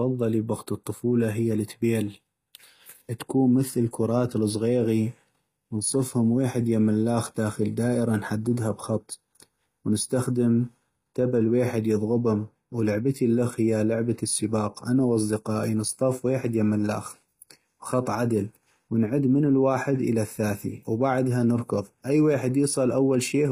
المفضلي بوقت الطفولة هي التبيل ، تكون مثل الكرات الصغيغي نصفهم ويحد يم اللاخ داخل دائرة نحددها بخط ، ونستخدم تبل ويحد يضغبم ، ولعبتي اللخ هي لعبة السباق ، انا واصدقائي نصطف ويحد يم اللاخ بخط عدل ونعد من الواحد إلى الثاثي وبعدها نركض ، اي ويحد يصل اول شي